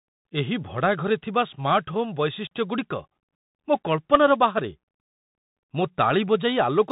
ଏହି ଭଡ଼ାଘରେ ଥିବା ସ୍ମାର୍ଟ ହୋମ୍ ବୈଶିଷ୍ଟ୍ୟଗୁଡ଼ିକ ମୋ କଳ୍ପନାର ବାହାରେ ମୁଁ ତାଳି ବଜାଇ ଆଲୋକ